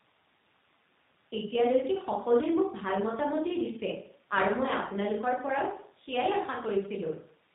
এতিয়ালৈকে সকলোৱে মোক ভাল মতামতেই দিছে আৰু মই আপোনালোকৰ পৰাও সেয়াই আশা কৰিছিলোঁ।